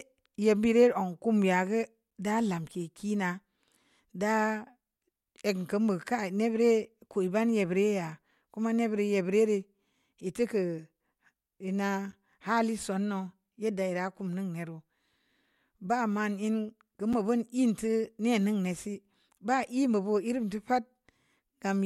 nyem bure’ o’ kum ya gə da lanke’ kii na da'a ek kam bu kai ne’ buree’ ku e’ bani yeꞌ bure’ ya kuma ne’ bure’ ye’ bure’ rii e’ tuku lna hali son no'o yedda lna kun nun ne’ reu ba manŋ ln gə mu buni e'n tau ne’ neŋ ne’ si ba e’ booro err ln too’ pa'at gam